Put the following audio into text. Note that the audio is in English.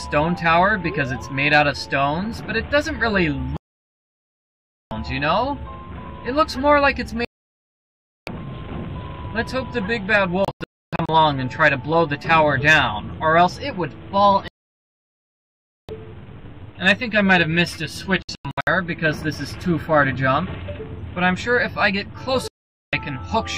stone tower because it's made out of stones, but it doesn't really look stones, you know? It looks more like it's made Let's hope the big bad wolf doesn't come along and try to blow the tower down, or else it would fall in And I think I might have missed a switch somewhere, because this is too far to jump. But I'm sure if I get close I can hookshot